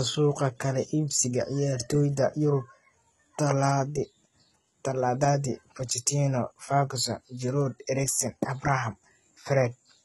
suuqa kala iibsiga ciyaartoyda Yurub Talaadadii: Pochettino, Ferguson, Giroud, Eriksen, Abraham, Fred.